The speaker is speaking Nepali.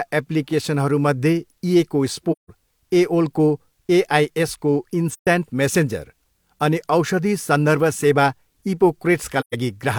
एप्लिकेसनहरूमध्ये इएको स्पोर, एओलको एआइएसको इन्स्ट्यान्ट मेसेन्जर, अनि औषधि सन्दर्भ सेवा इपोक्रेट्सका लागि